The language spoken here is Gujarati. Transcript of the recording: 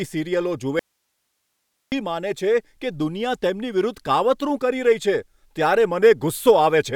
સિરિયલો જુએ માને છે કે દુનિયા તેમની વિરુદ્ધ કાવતરું કરી રહી છે, ત્યારે મને ગુસ્સો આવે છે.